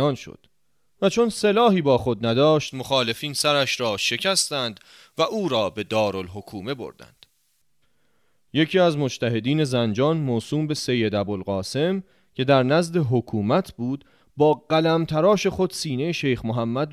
شد و چون سلاحی با خود نداشت مخالفین سرش را شکستند و او را به دارالحکومه بردند یکی از مجتهدین زنجان موسوم به سید ابوالقاسم که در نزد حکومت بود با قلم تراش خود سینه شیخ محمد